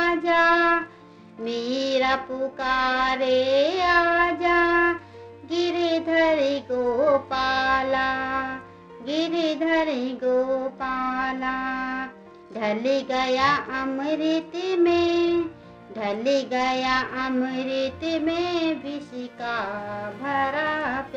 मेरा पुकारे आजा गिरधर गोपाला गिरधर गोपाला ढल गया अमृत में ढल गया अमृत में विष का भरा